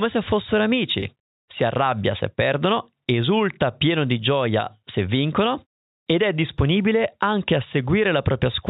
se fossero amici. Si arrabbia se perdono, esulta pieno di gioia se vincono ed è disponibile anche a seguire la propria